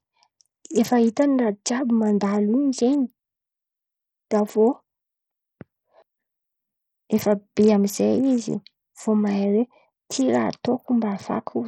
efa hitany raha jiàby mandalo in̈y zen̈y de avô efa be amizay izy vo mahay hoe ty raha ataoko mba ahafa-